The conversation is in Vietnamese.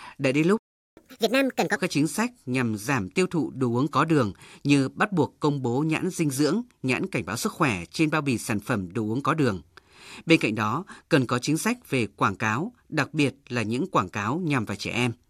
Đã đến lúc Việt Nam cần có các chính sách nhằm giảm tiêu thụ đồ uống có đường như bắt buộc công bố nhãn dinh dưỡng, nhãn cảnh báo sức khỏe trên bao bì sản phẩm đồ uống có đường. Bên cạnh đó, cần có chính sách về quảng cáo, đặc biệt là những quảng cáo nhằm vào trẻ em.